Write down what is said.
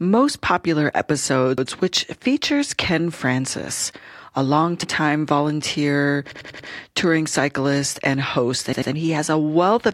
most popular episodes, which features Ken Francis, a longtime volunteer, touring cyclist, and host. And he has a wealth of